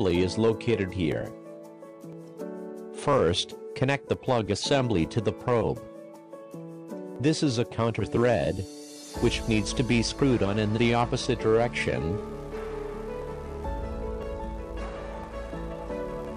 is located here. First, connect the plug assembly to the probe. This is a counter thread, which needs to be screwed on in the opposite direction.